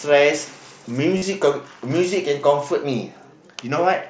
stress music co~ music can comfort me you know what